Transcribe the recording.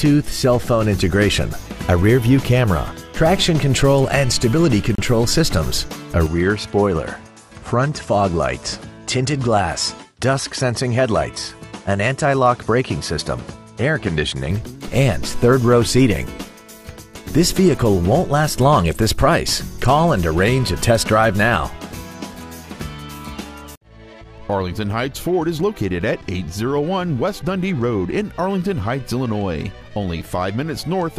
cell phone integration, a rear view camera, traction control and stability control systems, a rear spoiler, front fog lights, tinted glass, dusk sensing headlights, an anti-lock braking system, air conditioning, and third row seating. This vehicle won't last long at this price. Call and arrange a test drive now. Arlington Heights Ford is located at 801 West Dundee Road in Arlington Heights, Illinois, only five minutes north